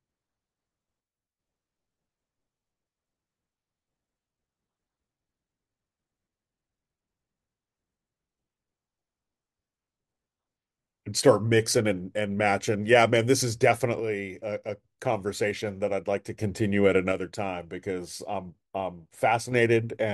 And start mixing and and matching. Yeah, man, this is definitely a, a conversation that I'd like to continue at another time because I'm I'm fascinated